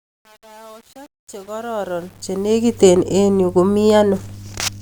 Magawoshek chekararan chenegiten en yu ko mieno